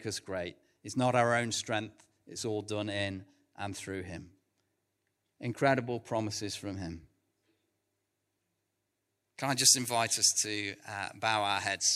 us great. It's not our own strength, it's all done in and through Him. Incredible promises from Him. Can I just invite us to uh, bow our heads